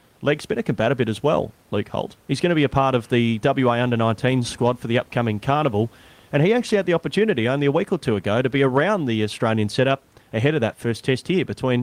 leg spinner, can bat a bit as well, Luke Holt. He's going to be a part of the WA under 19 squad for the upcoming carnival. And he actually had the opportunity only a week or two ago to be around the Australian setup ahead of that first test here between